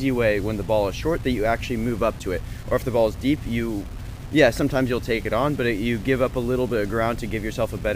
way when the ball is short that you actually move up to it, or if the ball is deep, you yeah, sometimes you'll take it on, but it, you give up a little bit of ground to give yourself a better